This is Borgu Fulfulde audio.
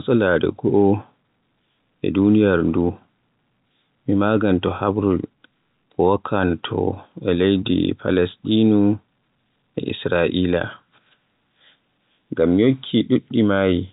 matsalaare goo e duniyaaru ndu, mi maganto habre ko wakkanoto e leydi Palasɗinu e Isra'ila, ngam yonkiji ɗuɗɗi maayi,